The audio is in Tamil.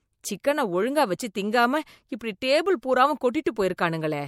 சிக்கனை ஒழுங்கா வெச்சு திங்காம இப்படி டேபிள் பூராவும் கொட்டிட்டு போயிருக்கானுங்களே.